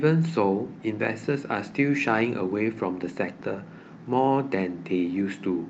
even so investors are still shying away from the sector more than they used to